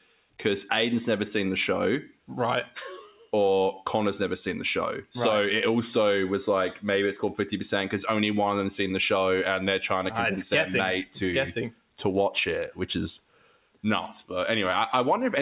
because Aiden's never seen the show. Right or Connor's never seen the show. Right. So it also was like maybe it's called fifty percent because only one of them's seen the show and they're trying to ah, convince uh, their mate to to watch it, which is nuts. But anyway, I, I wonder if